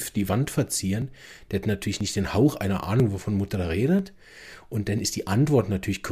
die Wand verzieren. Der hat natürlich nicht den Hauch einer Ahnung, wovon Mutter da redet. Und dann ist die Antwort natürlich